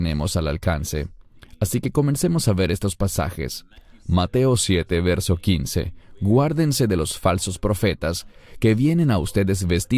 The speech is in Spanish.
tenemos al alcance. Así que comencemos a ver estos pasajes. Mateo 7, verso 15. Guárdense de los falsos profetas, que vienen a ustedes vestidos